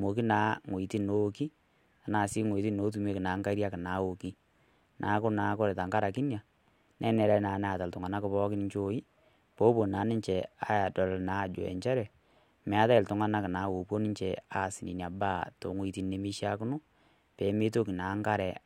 arumoki ewuejitin netumieki enkariak nawoki neeku ore tenkaraki ena nenare naa neet iltung'ana pookin njooi pee epuo naa ninche adol naa njere meetae iltung'ana opuo aas ena mbae too wuejitin nimishaakino pee mitoki naa enkare